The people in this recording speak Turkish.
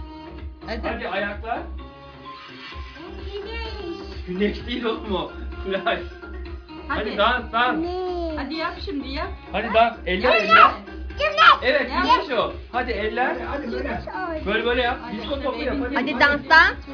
Hadi. Hadi ayaklar. Güneş. Güneş değil oğlum o. Flash. Hadi, Hadi dans dans. Güneş. Hadi yap şimdi yap. Hadi dans. Eller Güneş. Evet Yap. güneş o. Hadi eller. Hadi, Hadi böyle. Böyle böyle yap. Disko topu yap. Hadi dans dans.